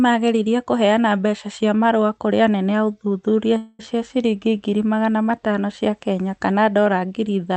maageririe kũheana mbeca cia marua kũrĩ anene a ũthuthuria cia ciringi ngiri magana matano cia Kenya kana dora ngiri